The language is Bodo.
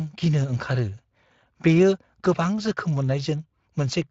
गिनो ओंखारो - बेयो गोबां जोखोम मोननायजों मोनसे